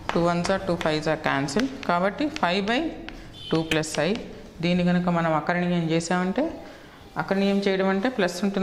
two one sir two five sir cancel కాబట్టి five by two plus i దీన్ని కనుక మనం ఏం చేసామంటే అక్కడ చేయడం అంటే ప్లస్ ఉంటుంది